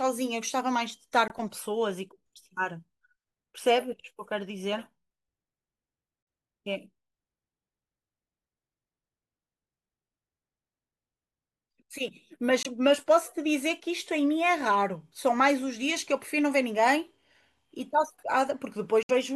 sozinha. Eu gostava mais de estar com pessoas e conversar. Percebes o que eu quero dizer? Sim, mas, mas posso te dizer que isto em mim é raro. São mais os dias que eu prefiro não ver ninguém e tá, há- porque depois vejo